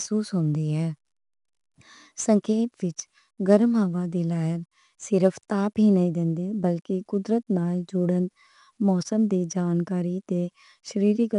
محسوس ہوندی اے۔ سنکھیپ وچ گرم ہوا دی لائیں صرف تاپ ای نہیں دیندی بلکہ قدرت نال جوڑن، موسم دی جانکاری تے شریرک